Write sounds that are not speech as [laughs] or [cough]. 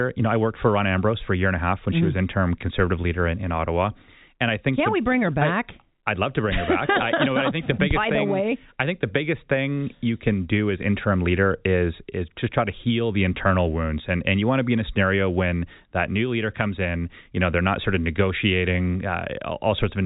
you know, I worked for Rona Ambrose for a year and a half when mm-hmm. she was interim conservative leader in, in Ottawa. And I think. Can't the, we bring her back? I, I'd love to bring her back. I, you know, I think the [laughs] biggest By thing. The way. I think the biggest thing you can do as interim leader is is just try to heal the internal wounds, and and you want to be in a scenario when that new leader comes in. You know, they're not sort of negotiating uh, all sorts of